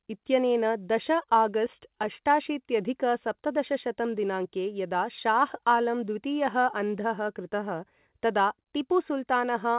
इत्यनेन दश आगस्ट् अष्टाशीत्यधिक सप्तदशशतं दिनाङ्के यदा शाह् आलम् द्वितीयः अन्धः कृतः, तदा टीपुसुल्तानः